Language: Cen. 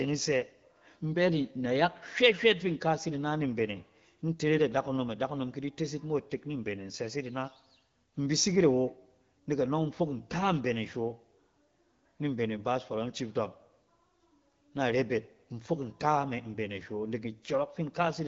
nisɛ. In bɛti nayak hywɛ-hywɛt fin kaas yit ina ni mben e in teret adakunom adakunom ki di tes yit mo itek ni mben e sɛs yit ing in bisik it awo nek anɔng in fok nta mben e hywɛ wo ni mben ibaas foron chiefdom na rebet in fok nta me mben e hywɛ wo nek nkyɔrok fin kaas yit